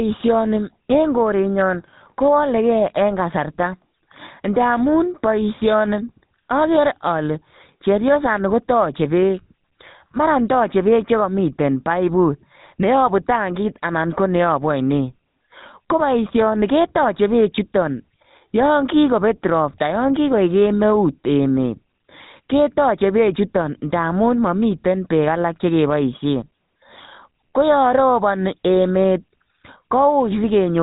Boisoni en koreet nyaan kowalegei en kasarta ndamuun boisioni agere ale chepyosani koyachei beek chepyosaan nii koyachei beek che kamiten baibut cheabu tankiit anan anan ko che yabuu ainet ko boisioni kebaisheen beek chutoon yaan kikabet ropta ,yaan kikoek kemeut emet ke tachei beek chutoon ndamuun mamiten beek alaak che kebaisheen, ko yaan robani emet kowuit sikonyoor